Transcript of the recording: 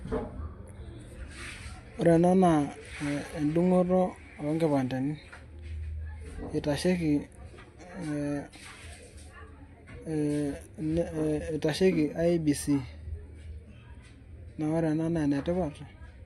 Ore enaa naa endungoto oonkipandeni, eitashieki ee ee ee IBC na ore ena na enetipat